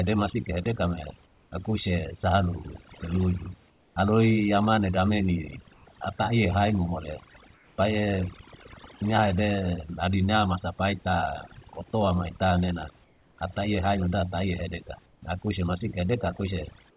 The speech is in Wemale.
hede masika hede kame akuise sahalu peluyu. Aloi yamane dameni ata iha emo mole pai ina hede la dina masa pai ta otoa ma ita nena ata iya hai mada tai hedeka akuise masika deka akuise